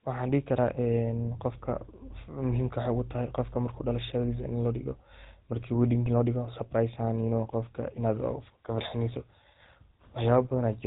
Waxaan dihi karaa qofka muhiim waxaay oogu tahay qofka in marki dalashadiisa loo digo, marki uu dinto loo digo,[suprise] ahaan qofka inaad kafarxiso, wax yaaba badan ayaa